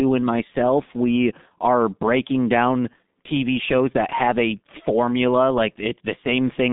two and myself. We are breaking down TV shows that have a formula, like it's the same things